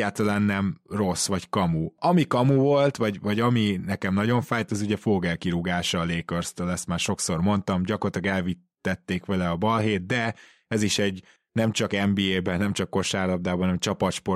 egyáltalán nem rossz vagy kamu. Ami kamu volt, vagy, vagy ami nekem nagyon fájt, az ugye Fogel kirúgása a lakers ezt már sokszor mondtam, gyakorlatilag elvittették vele a balhét, de ez is egy nem csak NBA-ben, nem csak kosárlabdában, hanem csapatsportokban